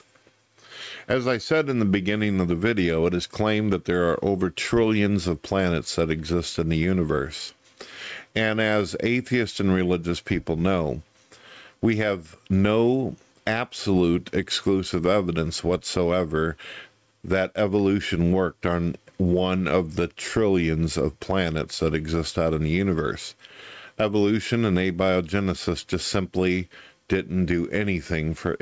As I said in the beginning of the video, it is claimed that there are over trillions of planets that exist in the universe. And as atheists and religious people know, we have no absolute exclusive evidence whatsoever that evolution worked on one of the trillions of planets that exist out in the universe. Evolution and abiogenesis just simply didn't do anything for